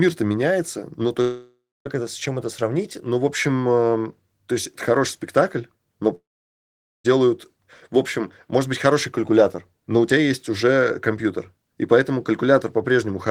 мир-то меняется. Ну, то как это, с чем это сравнить? Ну, в общем, э, то есть, это хороший спектакль, но делают... В общем, может быть, хороший калькулятор, но у тебя есть уже компьютер. И поэтому калькулятор по-прежнему